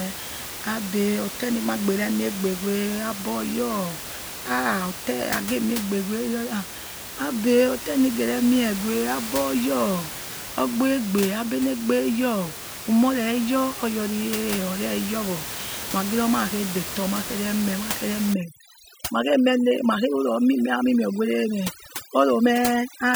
abe abor oyor ha oter agemieh agbe weh abbay ote nigera mie weh abor yor ogbor regbor enegbey or whomo reyor or yovu eh ireyor wor makhiro makhedetor nakere makereme make mene makhe nuro me imie amime owereme orome